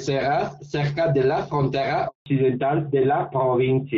cabeceras cerca de la frontera occidental de la provincia.